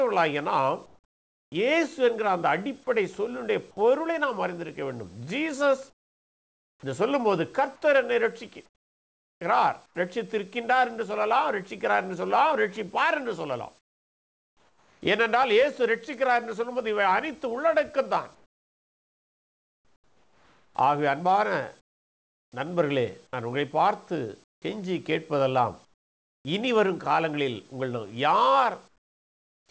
கிறிஸ்தவர்களாகிய நாம் இயேசு என்கிற அந்த அடிப்படை சொல்லுடைய பொருளை நாம் அறிந்திருக்க வேண்டும் ஜீசஸ் என்று சொல்லும்போது கர்த்தர் என்னை ரட்சிக்கிறார் ரட்சித்திருக்கின்றார் என்று சொல்லலாம் ரட்சிக்கிறார் என்று சொல்லலாம் ரட்சிப்பார் என்று சொல்லலாம் ஏனென்றால் இயேசு ரட்சிக்கிறார் என்று சொல்லும்போது இவை அனைத்து உள்ளடக்கம் தான் ஆகவே அன்பான நண்பர்களே நான் உங்களை பார்த்து கெஞ்சி கேட்பதெல்லாம் இனி வரும் காலங்களில் உங்களிடம் யார்